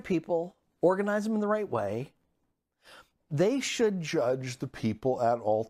people, organize them in the right way. They should judge the people at all